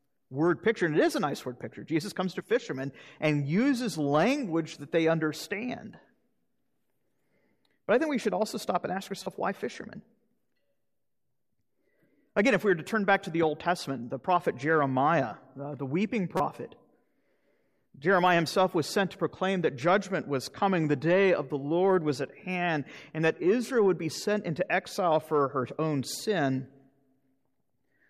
word picture. And it is a nice word picture. Jesus comes to fishermen and uses language that they understand. But I think we should also stop and ask ourselves, why fishermen? Again, if we were to turn back to the Old Testament, the prophet Jeremiah, uh, the weeping prophet, Jeremiah himself was sent to proclaim that judgment was coming, the day of the Lord was at hand, and that Israel would be sent into exile for her own sin,